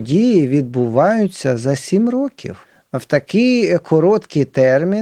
події відбуваються за сім років. В такий е, короткий термін